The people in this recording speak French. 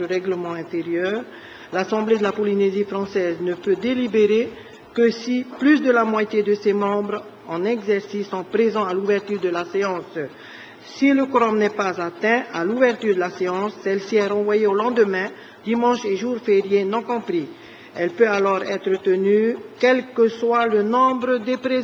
règlement intérieur, l'Assemblée de la Polynésie française ne peut délibérer que si plus de la moitié de ses membres en exercice sont présents à l'ouverture de la séance. Si le quorum n'est pas atteint à l'ouverture de la séance, celle-ci est renvoyée au lendemain, dimanche et jour fériés non compris. Elle peut alors être tenue quel que soit le nombre des présents.